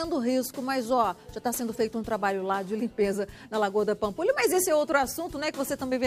risco, mas, ó, já está sendo feito um trabalho lá de limpeza na Lagoa da Pampulha. Mas esse é outro assunto, né, que você também vem